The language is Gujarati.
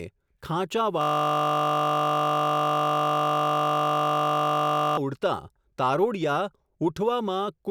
ખાંચાવાળી, ઊડતાં, તારોડિયા, ઉઠવામાં,